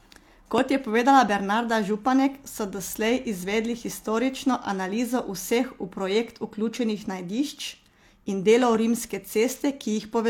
Kot je povedala Bernarda Županek, so doslej izvedli historično analizo vseh v projekt vključenih najdišč in delov rimske ceste, ki jih